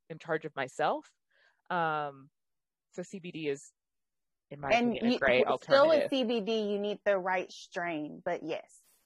in charge of myself. Um, so CBD is, in my and opinion, you, a great alternative. Still with CBD, you need the right strain, but yes.